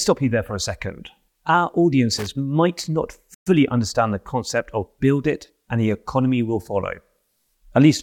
stop you there for a second our audiences might not fully understand the concept of build it and the economy will follow, at least